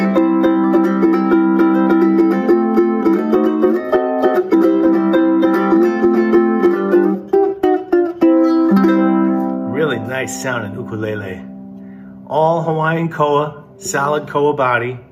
Really nice sounding ukulele. All Hawaiian koa, solid koa body,